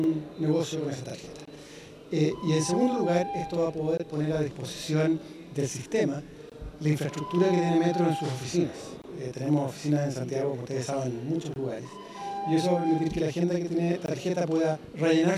un negocio con esa tarjeta. Eh, y en segundo lugar, esto va a poder poner a disposición del sistema la infraestructura que tiene Metro en sus oficinas. Eh, tenemos oficinas en Santiago, como ustedes saben, en muchos lugares. Y eso va a permitir que la gente que tiene tarjeta pueda rellenar